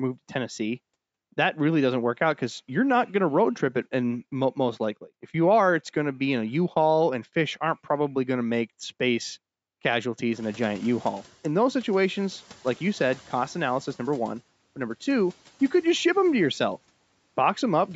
move to Tennessee, that really doesn't work out because you're not going to road trip it, and mo- most likely, if you are, it's going to be in a U-Haul, and fish aren't probably going to make space casualties in a giant U-Haul. In those situations, like you said, cost analysis number one, but number two, you could just ship them to yourself, box them up,